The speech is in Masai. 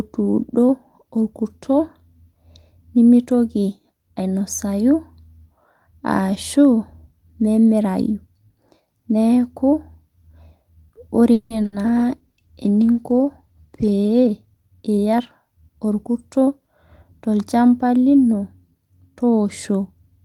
lotuudo olkurto, nemeitoki ainosayu arashu memeirayu, neaku ore naa eninko pee iyar olkurto tolchamba lino, toosho